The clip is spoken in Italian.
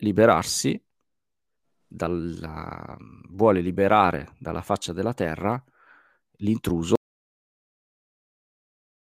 liberarsi dalla, vuole liberare dalla faccia della terra l'intruso,